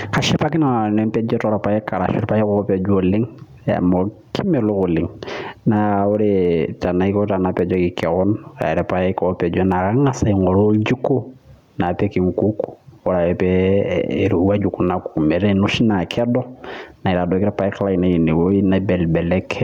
kashipakino nanu empejoto olapayek amu kemelok oeng' naa ore tenapejoki kewan naingas aigoru ojiko, napik inkuk ore ake pee irowaju kuna kujit metaa kedo, naibelekeny,